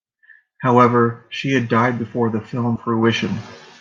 However, she had died before the film fruition.